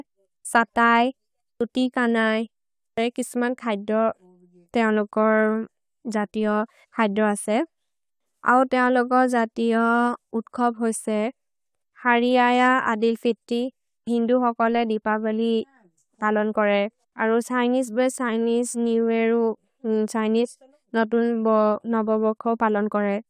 सतय्, तुति कनय्, किस्मन् खैद्रो, तेअलोगर् जतिओ खैद्रो असे। औ तेअलोगर् जतिओ उत्कब् होइसे, हरि अय, अदिल् फिति, हिन्दु हुकोले दिपबिलि पलोन् कोरे। अरु सैनिस् बे सैनिस्, निवेरो सैनिस्, नतुन् बो, नबोबोको पलोन् कोरे।